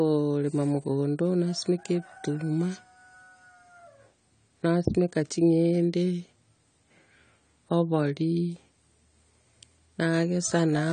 koorema mogondo nasimeka ebituma, nasimeka ching'ende, obori, nagesa,